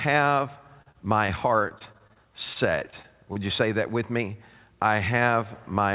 have my heart set. Would you say that with me? I have my